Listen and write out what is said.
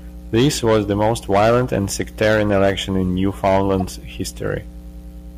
This was the most violent and sectarian election in Newfoundland's history.